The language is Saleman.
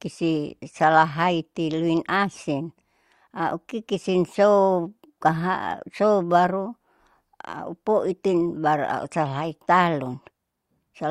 kesi salahaite luin asin au kikisin sou kaha sou baru au poitin au au sahai talun,